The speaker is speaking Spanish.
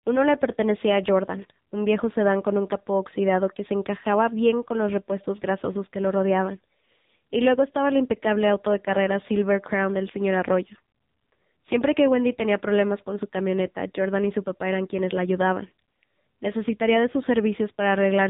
Uno le pertenecía a Jordan, un viejo sedán con un capó oxidado que se encajaba bien con los repuestos grasosos que lo rodeaban. Y luego estaba el impecable auto de carrera Silver Crown del señor Arroyo. Siempre que Wendy tenía problemas con su camioneta, Jordan y su papá eran quienes la ayudaban. Necesitaría de sus servicios para arreglar